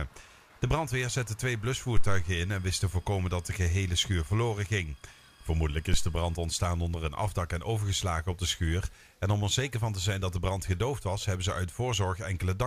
De brandweer zette twee blusvoertuigen in en wist te voorkomen dat de gehele schuur verloren ging. Vermoedelijk is de brand ontstaan onder een afdak en overgeslagen op de schuur. En om er zeker van te zijn dat de brand gedoofd was, hebben ze uit voorzorg enkele